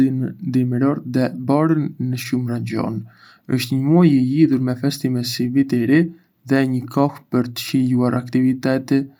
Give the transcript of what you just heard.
dimërore dhe borën në shumë rajone. Është një muaj i lidhur me festime si Viti i Ri dhe një kohë për të shijuar aktivitete